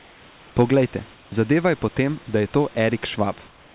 Poglejte, zadeva je potem, da je to Erik Švab.